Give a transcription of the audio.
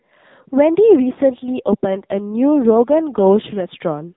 Wendy recently opened a new Rogan Josh restaurant